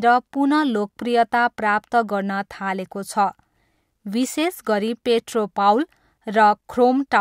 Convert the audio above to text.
पुन लोकप्रियता प्राप्त गर्न थालेको छ, विशेष गरी पेट्रोपाउल र ख्रोमटाऊमा।